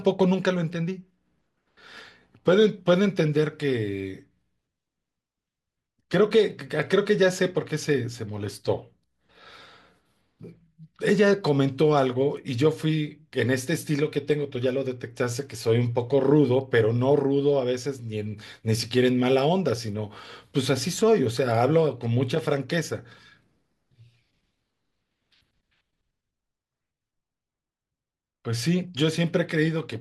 tampoco nunca lo entendí. Puedo, puedo entender que, creo que, creo que ya sé por qué se, se molestó. Ella comentó algo y yo fui en este estilo que tengo, tú ya lo detectaste, que soy un poco rudo, pero no rudo a veces ni, en- ni siquiera en mala onda, sino pues así soy, o sea, hablo con mucha franqueza. Pues sí, yo siempre he creído que